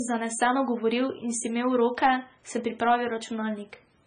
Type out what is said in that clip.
zaneseno govoril in si mel roke, sem pripravil računalnik.